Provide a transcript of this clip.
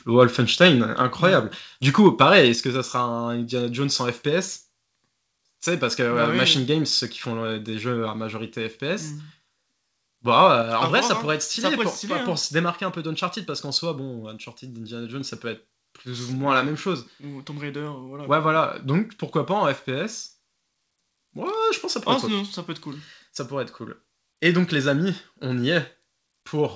Wolfenstein, incroyable. Du coup, pareil, est-ce que ça sera un Indiana Jones en FPS Tu sais, parce que bah Machine Games, ceux qui font des jeux à majorité FPS. Mm. Bah, en vrai, ça hein. pourrait être stylé, pour, hein. se démarquer un peu d'Uncharted, parce qu'en soi, bon, Uncharted, Indiana Jones, ça peut être plus ou moins la même chose. Ou Tomb Raider, voilà. Ouais, voilà. Donc, pourquoi pas en FPS Ouais, je pense ça pourrait ah, être ça peut être cool. Ça pourrait être cool. Et donc, les amis, on y est pour,